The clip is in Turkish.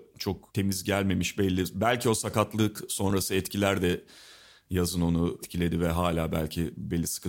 çok temiz gelmemiş belli. Belki o sakatlık sonrası etkiler de yazın onu etkiledi ve hala belki belli